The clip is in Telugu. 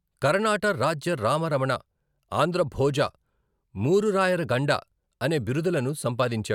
'కరణాట రాజ్య రామ రమణ', 'ఆంధ్ర భోజ', 'మూరు రాయర గండ' అనే బిరుదులను సంపాదించాడు.